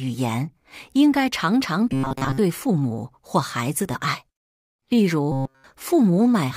语言，应该常常表达对父母或孩子的爱。例如，父母买